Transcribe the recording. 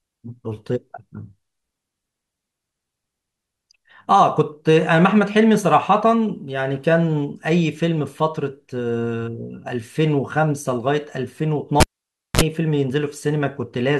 قلت لك. اه كنت انا مع احمد حلمي صراحة يعني كان اي فيلم في فترة آه، 2005 لغاية 2012 اي فيلم ينزله في السينما كنت لازم